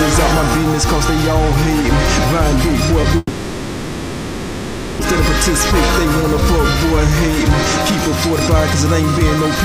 niggas out my business, cause they all hate me. Ryan big boy, big Instead of participate, they wanna fuck boy hating. Keep her fortified, cause it ain't been no